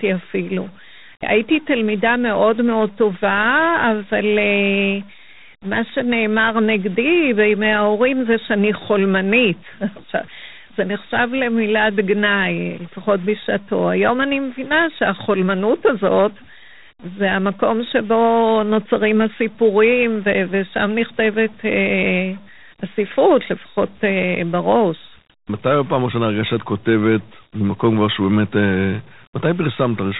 אפילו. הייתי תלמידה מאוד מאוד טובה, אבל אה, מה שנאמר נגדי בימי ההורים זה שאני חולמנית. זה נחשב למילת גנאי, לפחות בשעתו. היום אני מבינה שהחולמנות הזאת זה המקום שבו נוצרים הסיפורים, ו- ושם נכתבת אה, הספרות, לפחות אה, בראש. מתי בפעם הראשונה הרגשת כותבת, במקום כבר שהוא באמת... אה, מתי פרסמת ראשונה?